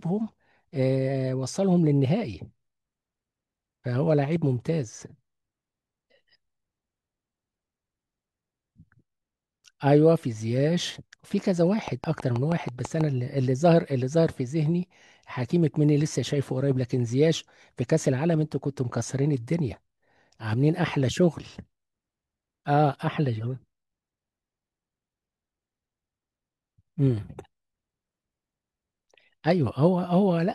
آه وصلهم للنهائي فهو لعيب ممتاز ايوه في زياش في كذا واحد اكتر من واحد بس انا اللي اللي ظهر اللي ظهر في ذهني حكيم مني لسه شايفه قريب لكن زياش في كاس العالم انتوا كنتوا مكسرين الدنيا عاملين احلى شغل اه احلى شغل ايوه هو هو لا